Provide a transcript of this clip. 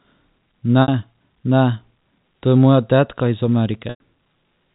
Ne, ne, to je moja tetka iz Amerike.